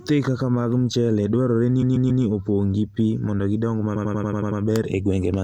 kaka mag mchele dwarore ni opong' gi pi mondo gidong maber e gwenge